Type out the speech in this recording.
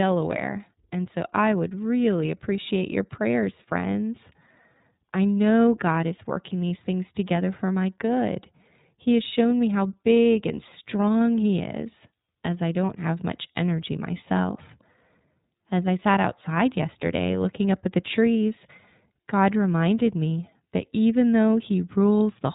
Delaware, and so I would really appreciate your prayers, friends. I know God is working these things together for my good. He has shown me how big and strong He is, as I don't have much energy myself. As I sat outside yesterday looking up at the trees, God reminded me that even though He rules the